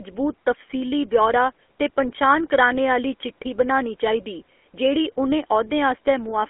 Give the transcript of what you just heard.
मजबूत तफसीली ब्यौरा ते पन्छान कराने आह्‌ली चिट्ठी बनानी चाहिदी जेह्‌‌ड़ी उ'नें औह्‌दें आस्तै